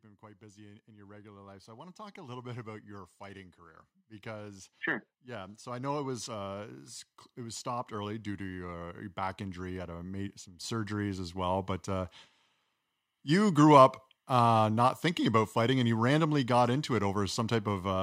him quite busy in, in, your regular life. So I want to talk a little bit about your fighting career because sure, yeah. So I know it was uh, it was stopped early due to your back injury, you had a, some surgeries as well, but uh, you grew up. Uh, not thinking about fighting, and you randomly got into it over some type of